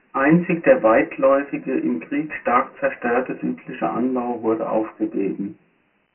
Einzig der weitläufige, im Krieg stark zerstörte südliche Anbau wurde aufgegeben.